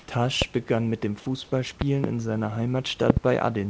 Taş begann mit dem Fußballspielen in seiner Heimatstadt bei